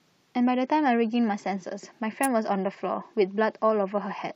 and by the time I regained my senses my friend was on the floor with blood all over her Head